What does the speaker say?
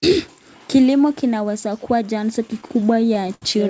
Kilimo kinaweza kuwa chanzo kikubwa cha ajira.